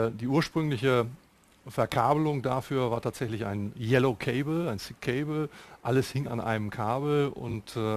die ursprüngliche Verkabelung dafür war tatsächlich ein Yellow Cable, ein Sick Cable. Alles hing an einem Kabel und äh,